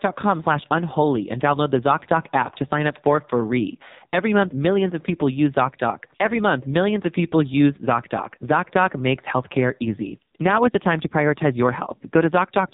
slash unholy and download the ZocDoc app to sign up for free. Every month, millions of people use ZocDoc. Every month, millions of people use ZocDoc. ZocDoc makes healthcare easy. Now is the time to prioritize your health. Go to ZocDoc.com